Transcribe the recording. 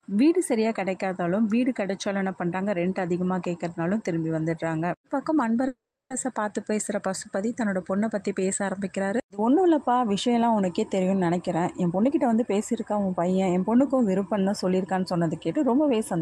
வீடு சரியாக கிடைக்காதாலும் வீடு கிடைச்சாலும் என்ன பண்ணுறாங்க ரெண்ட் அதிகமாக கேட்கறதுனாலும் திரும்பி வந்துடுறாங்க பக்கம் அன்பரசை பார்த்து பேசுகிற பசுபதி தன்னோட பொண்ணை பற்றி பேச ஆரம்பிக்கிறாரு ஒன்றும் இல்லைப்பா விஷயம்லாம் உனக்கே தெரியும்னு நினைக்கிறேன் என் பொண்ணுக்கிட்ட வந்து பேசியிருக்கா உன் பையன் என் பொண்ணுக்கும் விருப்பம் தான் சொல்லியிருக்கான்னு சொன்னது கேட்டு ரொம்பவே